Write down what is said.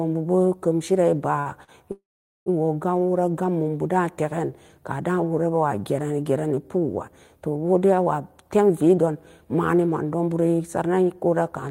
gon bu boo keuse ree baa e woo wora gam mum bu dan taakeen ga da wora bewa garan garan nee pok woojan toh woo dai a wa tem veedon ma nee man don bureesa ren nen koo ree kan